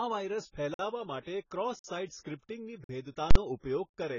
આ વાઈરસ ફેલાવા માટે ક્રોસ સાઈટ સ્ક્રિપ્ટિંગની ભેદતાનો ઉપયોગ કરે